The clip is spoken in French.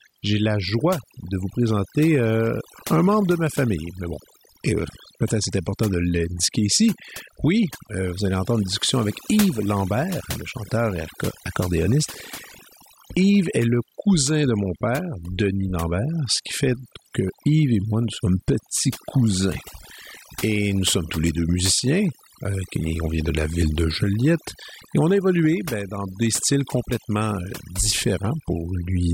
j'ai la joie de vous présenter euh, un membre de ma famille, mais bon. Euh, peut-être c'est important de l'indiquer ici. Oui, euh, vous allez entendre une discussion avec Yves Lambert, le chanteur et accordéoniste. Yves est le cousin de mon père, Denis Lambert, ce qui fait que Yves et moi, nous sommes petits cousins. Et nous sommes tous les deux musiciens. Euh, on vient de la ville de Joliette. Et on a évolué ben, dans des styles complètement euh, différents pour lui